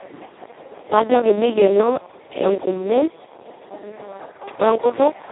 najoki mikieno enkume we enkutuk